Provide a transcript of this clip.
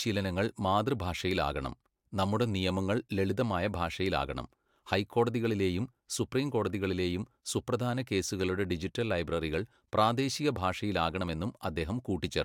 മാതൃഭാഷയിലാകണം, നമ്മുടെ നിയമങ്ങൾ ലളിതമായ ഭാഷയിലാകണം, ഹൈക്കോടതികളിലെയും സുപ്രീം കോടതികളിലെയും സുപ്രധാന കേസുകളുടെ ഡിജിറ്റൽ ലൈബ്രറികൾ പ്രാദേശികഭാഷയിലാകണമെന്നും അദ്ദേഹം കൂട്ടിച്ചേർത്തു.